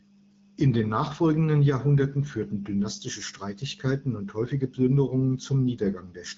In den nachfolgenden Jahrhunderten führten dynastische Streitigkeiten und häufige Plünderungen zum Niedergang der